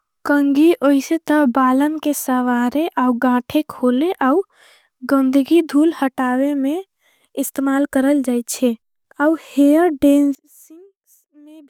कंगी ऐसे तब बालन के सवारे और गाठे खोले और गंदगी। धूल हटावे में इस्तमाल करल जाएच्छे और हेर डेंसिंग में